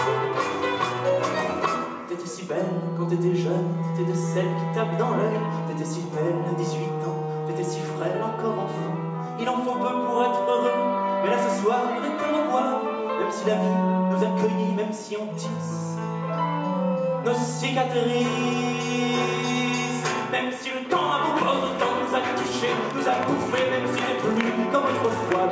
T'étais jeune, t'étais de celle qui tape dans l'œil T'étais si belle à 18 ans, t'étais si frêle encore enfant Il en faut peu pour être heureux, mais là ce soir on est au revoir Même si la vie nous a cueillis, même si on tisse nos cicatrices Même si le temps a beaucoup de temps nous a touchés, nous a bouffés Même si t'es plus comme autrefois,